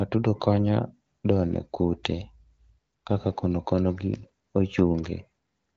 atudo konyo kdone kute kaka konokono gi ochunge